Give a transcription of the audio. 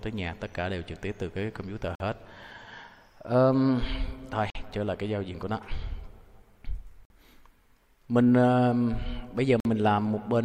tới nhạc tất cả đều trực tiếp từ cái computer hết um, thôi trở lại cái giao diện của nó mình uh, bây giờ mình làm một bên